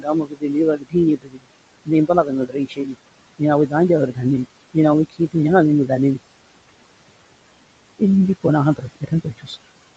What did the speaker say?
daguma kisiŋini wire woo na tîi ncentigi nii bêled numa duro ncii ni ini awi da ncagire na danni ni ini awi kii derajema geeniŋire danni ni. Înni koo na irri nturu cussu